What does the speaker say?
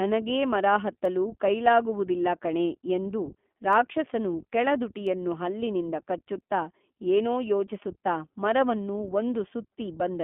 ನನಗೇ ಮರಹತ್ತಲು ಕೈಲಾಗುವುದಿಲ್ಲಕಣೇ ಎಂದು ರಾಕ್ಷಸನು ಕೇಳದುಟಿಯನ್ನು ಹಲ್ಲಿನಿಂದ ಕಚ್ಚುತ್ತಾ ಏನೋ ಯೋಚಿಸುತ್ತಾ ಮರವನ್ನು ಒಂದು ಸುತ್ತಿ ಬಂದನು